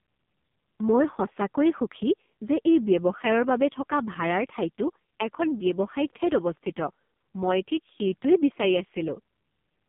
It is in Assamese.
মই সঁচাকৈয়ে সুখী যে এই ব্যৱসায়ৰ বাবে থকা ভাৰাৰ ঠাইটো এখন ব্যৱসায়িক ঠাইত অৱস্থিত। মই ঠিক সেইটোৱেই বিচাৰি আছিলো।